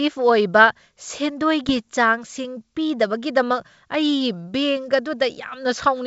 ꯑꯣꯏꯕ ꯁꯦꯟꯗꯣꯏꯒꯤ ꯆꯥꯡꯁꯤꯡ ꯄꯤꯗꯕꯒꯤꯗꯃꯛ ꯑꯩ ꯕꯦꯡꯛ ꯑꯗꯨꯗ ꯌꯥꯝꯅ ꯁꯥꯎꯅꯤꯡꯏ